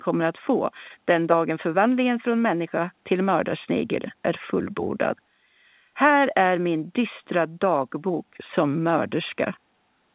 kommer att få den dagen förvandlingen från människa till mördarsnigel är fullbordad. Här är min dystra dagbok som mörderska.